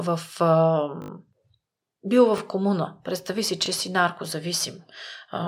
в... А, бил в комуна, представи си, че си наркозависим а,